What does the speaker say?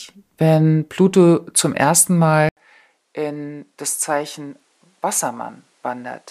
wenn Pluto zum ersten Mal in das Zeichen Wassermann wandert.